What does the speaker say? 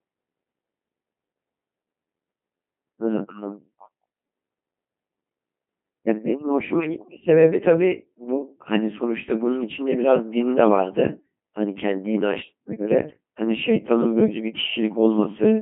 Ha, ha. Ya benim hoşuma gitme sebebi tabii bu hani sonuçta bunun içinde biraz din de vardı. Hani kendi inançlarına göre. Hani şeytanın böyle bir kişilik olması,